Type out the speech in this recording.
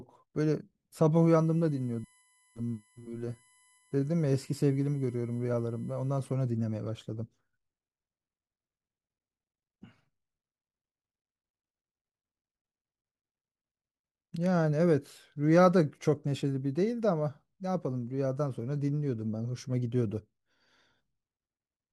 Yok böyle sabah uyandığımda dinliyordum böyle. Dedim ya eski sevgilimi görüyorum rüyalarımda. Ondan sonra dinlemeye başladım. Yani evet rüyada çok neşeli bir değildi ama ne yapalım rüyadan sonra dinliyordum ben. Hoşuma gidiyordu.